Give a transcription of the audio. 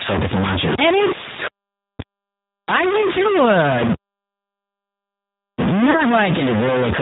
focus and watch it. And it's, I went through a, not like a roller